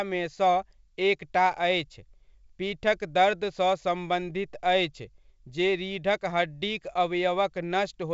गठिआमेसँ एकटा अछि, पीठक दर्दसँ सम्बन्धित अछि जे रीढक हड्डीक अवयवक नष्ट